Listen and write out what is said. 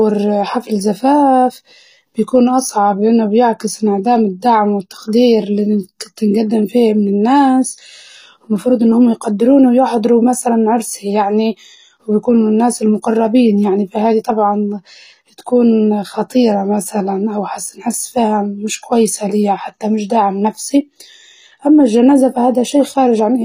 حفل زفاف بيكون أصعب لأنه بيعكس انعدام الدعم والتقدير، لأن أنت تقدم فيه من الناس والمفروض إنه هم يقدرون ويحضروا مسلاً عرسي، يعني ويكونوا الناس المقربين يعني فهادي طبعاً تكون خطيرة مسلاً، أو نح- نحس فيها مش كويسة ليا حتى مش دعم نفسي، أما الجنازة فهدا شي خارج عن